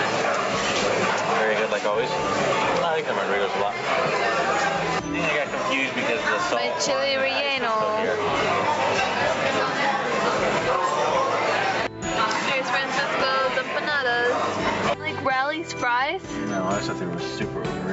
I like the margaritas a lot. I think I got confused because the salt. My chili relleno. Here's Francisco's empanadas. Like Rally's fries? No, I thought they were super overrated.